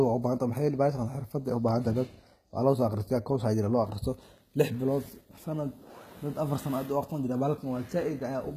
sameeyo dhoobada, dhooxa, cufnaanta shaybaarka, qashinka geedaha, iyo macduusha khudaarta, kuwaas oo la isku daro si loo sameeyo qalab daboleed adag oo aan shidan u